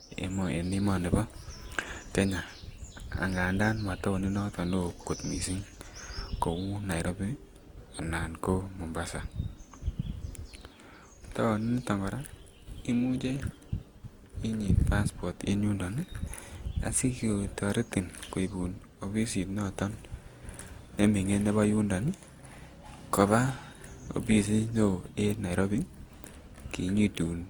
en emoni bo Kenya angandan ma taonit noton neo kot missing kou Nairobi anan ko Mombasa, taonit niton kora imuche inyit passport en oliniton asikotoretin opisit noton neming'in nebo yundon koba opisit neo en Nairobi kinyitun